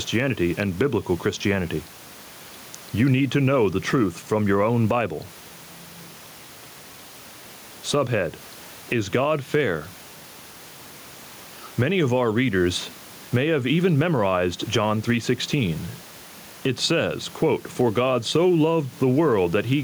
Christianity and biblical Christianity. You need to know the truth from your own Bible. Subhead Is God Fair? Many of our readers may have even memorized John 3:16. It says, quote, "For God so loved the world that he